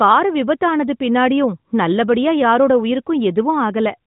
Car விபத்து ஆனது பின்னாடியும் நல்லபடியா யாரோட உயிருக்கும் எதுவும் ஆகல.